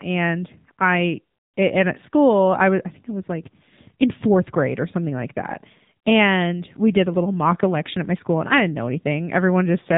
and I and at school I was I think I was like in fourth grade or something like that. And we did a little mock election at my school, and I didn't know anything. Everyone just said